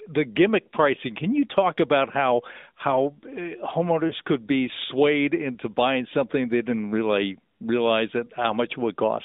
gimmick pricing. Can you talk about how how uh, homeowners could be swayed into buying something they didn't really realize that how much it would cost?